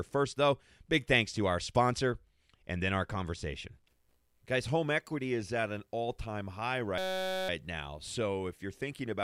First, though, big thanks to our sponsor and then our conversation. Guys, home equity is at an all time high right now. So if you're thinking